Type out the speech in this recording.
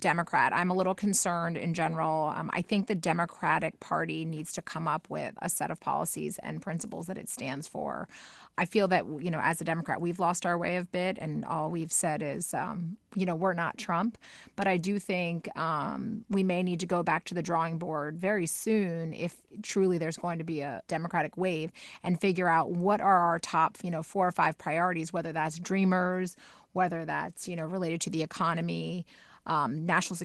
Democrat, I'm a little concerned in general. Um, I think the Democratic Party needs to come up with a set of policies and principles that it stands for. I feel that, you know, as a Democrat, we've lost our way a bit, and all we've said is, um, you know, we're not Trump. But I do think um, we may need to go back to the drawing board very soon if truly there's going to be a Democratic wave and figure out what are our top, you know, four or five priorities, whether that's Dreamers whether that's you know related to the economy, um, national